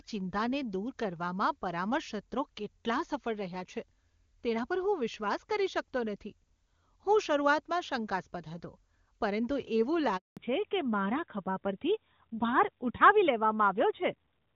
ચિંતાને દૂર કરવામાં પરામર્શ સત્રો કેટલા સફળ રહ્યા છે તેના પર હું વિશ્વાસ કરી શકતો નથી. હું શરૂઆતમાં શંકાસ્પદ હતો, પરંતુ એવું લાગે છે કે મારા ખભા પરથી ભાર ઉઠાવી લેવામાં આવ્યો છે.